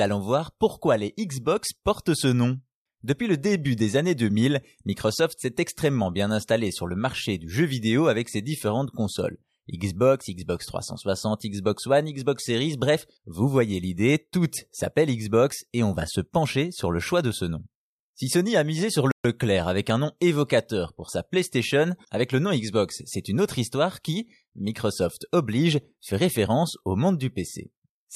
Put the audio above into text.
allons voir pourquoi les Xbox portent ce nom. Depuis le début des années 2000, Microsoft s'est extrêmement bien installé sur le marché du jeu vidéo avec ses différentes consoles. Xbox, Xbox 360, Xbox One, Xbox Series, bref, vous voyez l'idée, toutes s'appellent Xbox et on va se pencher sur le choix de ce nom. Si Sony a misé sur le clair avec un nom évocateur pour sa PlayStation, avec le nom Xbox, c'est une autre histoire qui, Microsoft oblige, fait référence au monde du PC.